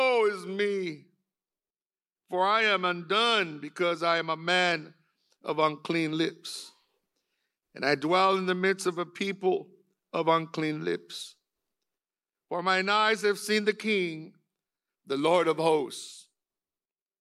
is me, for I am undone because I am a man of unclean lips. And I dwell in the midst of a people of unclean lips. For mine eyes have seen the King, the Lord of hosts.